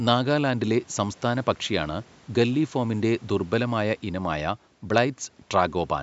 നാഗാലാന്റിലെ സംസ്ഥാന പക്ഷിയാണ് ഗല്ലിഫോമിന്റെ ദുർബലമായ ഇനമായ ബ്ലൈത്ത്സ് ട്രാഗോപാൻ..